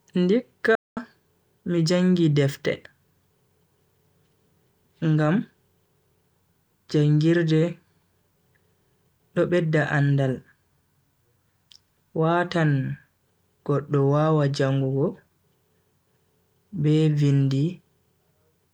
Ndikka mi jangi defte, ngam jangirde do bedda andaal watan goddo wawa jangugo be vindi